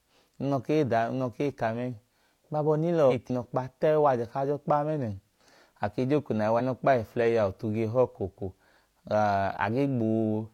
Ng lẹ ọka ee da aa, ng lẹ ọka ee ka aa mẹn. E lọọ, e le dum ka a gee ga inọkpa, tẹyi wajẹ kaa je ọkpa mẹẹ nẹn. a je ka eko nẹ a ge wa inọkpa aflẹyi a, ọtu gee huwọ ko, ko, ko. A ge gboo,